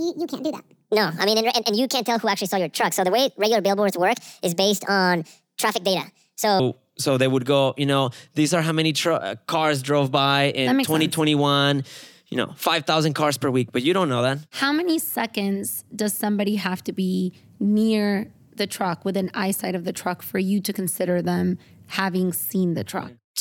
you, you can't do that. No, I mean, and, and, and you can't tell who actually saw your truck. So the way regular billboards work is based on traffic data. So so they would go, you know, these are how many tr- uh, cars drove by in 2021. Sense. You know, 5,000 cars per week, but you don't know that. How many seconds does somebody have to be near the truck, within eyesight of the truck, for you to consider them having seen the truck?